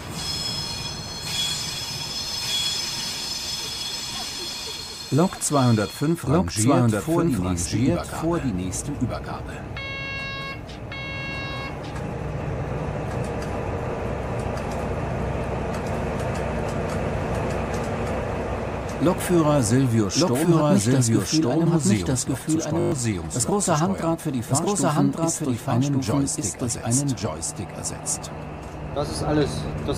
Lok 205 rangiert vor die nächste Übergabe. Lokführer Silvius Sturm hat nicht das Gefühl, eine Museumslok zu steuern. Das große Handrad für die Fahrstufen ist durch einen Joystick ersetzt. Das ist alles das